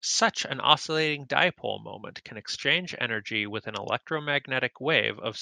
Such an oscillating dipole moment can exchange energy with an electromagnetic wave of